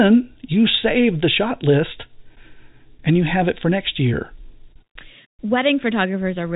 then you save the shot list, and you have it for next year wedding photographers are